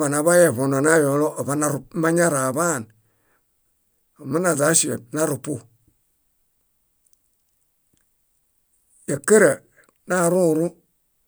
añaḃanaḃayu evuono nayolo aḃanaru mañaraḃaan, onunaźaaŝieb narupu. Yákara, narurũ.